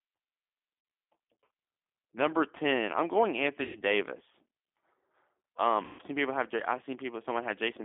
Number 10, I'm going Anthony Davis. Um, seen people have, I've seen people, someone had Jayson